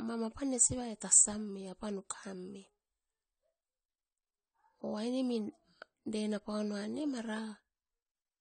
mava apan nesivai tassam eh apan ukuan me oh ainemin den apaunuam ne mara